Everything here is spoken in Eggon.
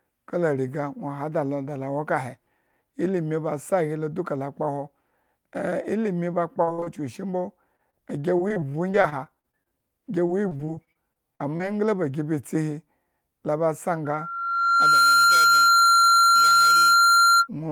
kala riga nwo hada lo da lo wo eka he ilimi ba kpahwo chuku eshi mbo gi wo ivbu ngiha, gi wo ivbu, amma engla ba gi bi tsihi la ba sa nga ada nwo ndza odne nga hari